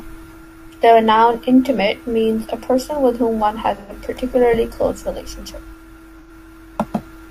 The noun "intimate" means a person with whom one has particularly close relationship.